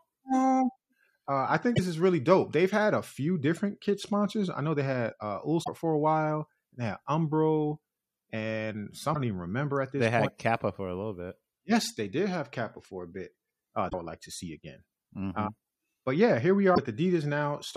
I think this is really dope. They've had a few different kit sponsors. I know they had uh, Sport for a while. They had Umbro and some don't even remember at this. They point. had Kappa for a little bit. Yes, they did have Kappa for a bit. Uh, would like to see again. Uh, mm-hmm. Uh, but yeah, here we with Adidas now,